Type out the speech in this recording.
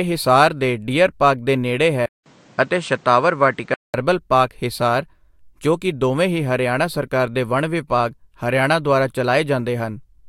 ਹਿਸਾਰ ਦੇ deer park ਦੇ ਨੇੜੇ ਹੈ, ਅਤੇ ਸ਼ਤਾਵਰ ਵਾਟਿਕਾ ਹਰਬਲ ਪਾਰਕ, ਹਿਸਾਰ, ਜੋ ਕਿ ਦੋਵੇਂ ਹੀ ਹਰਿਆਣਾ ਸਰਕਾਰ ਦੇ ਵਣ ਵਿਭਾਗ, ਹਰਿਆਣਾ ਦੁਆਰਾ ਚਲਾਏ ਜਾਂਦੇ ਹਨ।